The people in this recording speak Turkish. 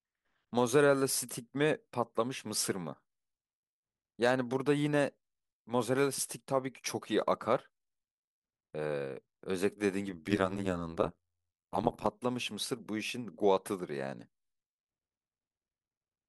Mozzarella stick mi, patlamış mısır mı? Yani burada yine mozzarella stick tabii ki çok iyi akar. Ee, özellikle dediğin gibi biranın yanında. Ama patlamış mısır bu işin guatıdır yani.